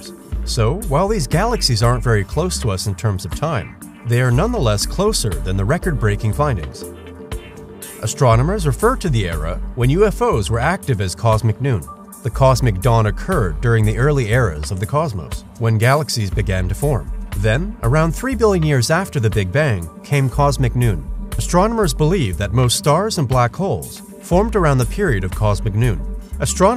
So, while these galaxies aren't very close to us in terms of time, they are nonetheless closer than the record-breaking findings. Astronomers refer to the era when UFOs were active as cosmic noon, the cosmic dawn occurred during the early eras of the cosmos, when galaxies began to form. Then, around 3 billion years after the Big Bang, came cosmic noon. Astronomers believe that most stars and black holes formed around the period of cosmic noon. Astronomers